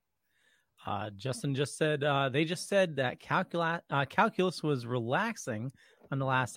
Uh, Justin just said uh, they just said that calcula- uh, calculus was relaxing on the last